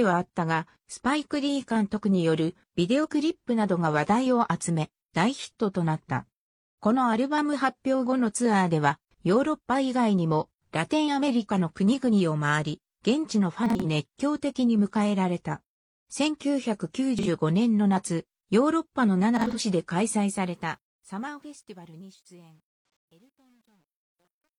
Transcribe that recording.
はあったが、スパイク・リー監督によるビデオクリップなどが話題を集め、大ヒットとなった。このアルバム発表後のツアーでは、ヨーロッパ以外にも、ラテンアメリカの国々を回り、現地のファンに熱狂的に迎えられた。1995年の夏、ヨーロッパの7都市で開催されたサマーフェスティバルに出演。エルトン・ジョン、ロッド・